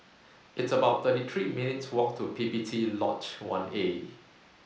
it's about thirty three minutes' walk to P P T Lodge one A